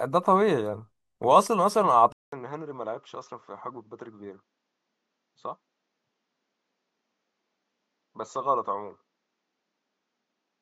ده طبيعي يعني واصلا اصلا اعتقد ان هنري ما لعبش اصلا في حقبه باتريك فيرا صح بس غلط عموما